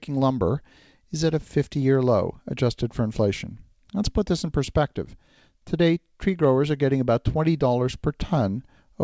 lumber, is at a 50 year low, adjusted for inflation. Let's put this in perspective. Today, tree growers are getting about $20 per ton